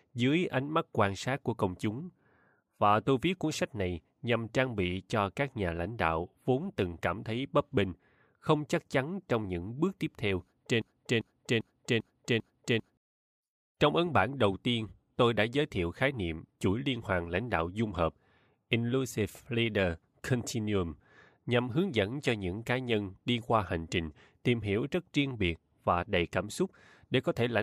dưới ánh mắt quan sát của công chúng. Và tôi viết cuốn sách này nhằm trang bị cho các nhà lãnh đạo vốn từng cảm thấy bấp bênh, không chắc chắn trong những bước tiếp theo trên Trong ấn bản đầu tiên, tôi đã giới thiệu khái niệm chuỗi liên hoàn lãnh đạo dung hợp Inclusive Leader Continuum nhằm hướng dẫn cho những cá nhân đi qua hành trình tìm hiểu rất riêng biệt và đầy cảm xúc để có thể lãnh